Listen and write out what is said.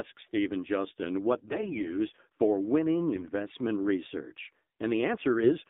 ask Steve and Justin what they use for winning investment research. And the answer is